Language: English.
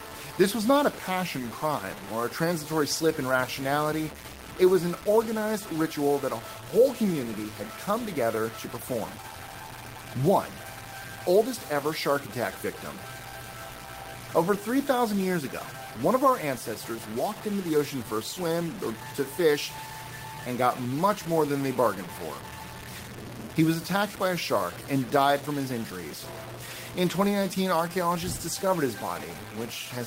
This was not a passion crime or a transitory slip in rationality, it was an organized ritual that a whole community had come together to perform. 1 oldest ever shark attack victim. Over 3,000 years ago, one of our ancestors walked into the ocean for a swim or to fish and got much more than they bargained for. He was attacked by a shark and died from his injuries. In 2019, archaeologists discovered his body, which has